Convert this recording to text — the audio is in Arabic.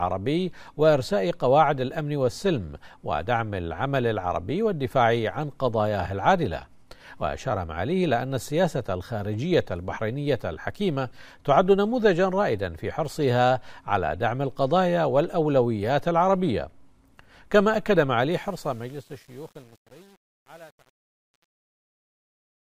العربي وإرساء قواعد الأمن والسلم ودعم العمل العربي والدفاع عن قضاياه العادله وأشار معاليه إلى أن السياسة الخارجية البحرينية الحكيمة تعد نموذجا رائدا في حرصها على دعم القضايا والأولويات العربية كما أكد معالي حرص مجلس الشيوخ المصري على تعزيز التعاون البرلماني مع